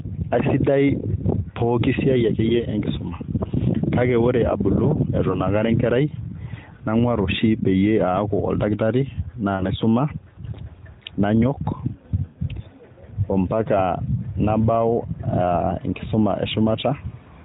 aisidai pooki siai akeyie enkisuma. Kake ore eton itu abulu eton aakara enkerai nangwaru oshi paaku kara oldakitari naa naisuma nanyok ompaka nabau aa enkisuma eshumata